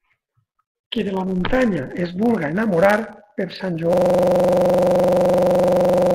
Qui de la muntanya es vulga enamorar, per Sant Joan